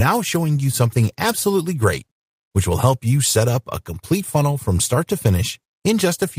now showing you something absolutely great, which will help you set up a complete funnel from start to finish in just a few